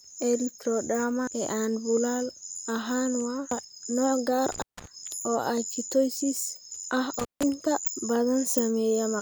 erythroderma (NBCIE) lagu dhasho ee aan bullal ahayn waa nooc gaar oo ichthyosis ah inta badan saameeya